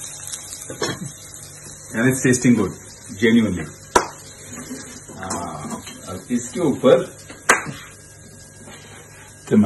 and it's tasting good, genuinely. it's इसके ऊपर